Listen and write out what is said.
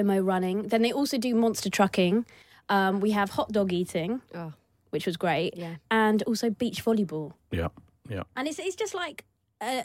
mo running. Then they also do monster trucking. Um, we have hot dog eating, oh. which was great, yeah. and also beach volleyball. Yeah, yeah. And it's it's just like a